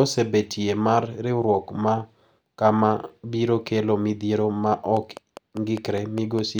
Kose betie mar riwruok ma kama biro kelo midhiero ma ok ng`ikre, migosi